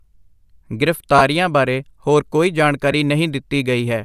ਗ੍ਰਿਫਤਾਰੀਆਂ ਬਾਰੇ ਹੋਰ ਕੋਈ ਜਾਣਕਾਰੀ ਨਹੀਂ ਦਿੱਤੀ ਗਈ ਹੈ।